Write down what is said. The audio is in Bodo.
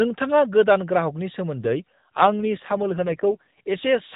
नोंथाङा गोदान ग्राहकनि सोमोन्दै आंनि सामोल होनायखौ एसे